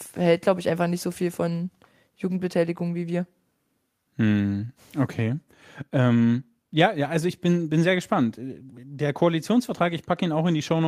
hält, glaube ich, einfach nicht so viel von Jugendbeteiligung wie wir. Hm, okay. Ähm, ja, ja, also ich bin, bin sehr gespannt. Der Koalitionsvertrag, ich packe ihn auch in die Shownotes